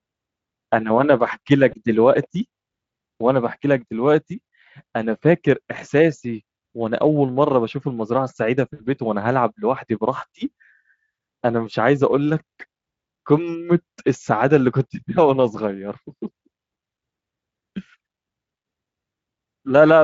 انا وانا بحكي لك دلوقتي وانا بحكي لك دلوقتي انا فاكر احساسي وانا اول مرة بشوف المزرعة السعيدة في البيت وانا هلعب لوحدي براحتي انا مش عايز اقول لك قمة السعادة اللي كنت فيها وأنا صغير لا لا